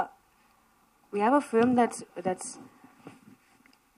we have a film that's that's